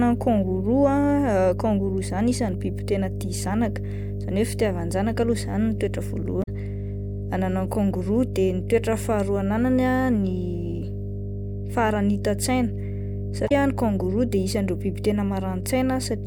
kangoroa ah kangoroa izany isan'ny biby tena tia zanaka izany hoe fitiavan-janaka no toetra voalohany ananan'ny kangoroa, ny toetra faharoa ananany ah ny faharanitan-tsaina satria ny kangoroa dia isan'ireo biby tena maranin-tsaina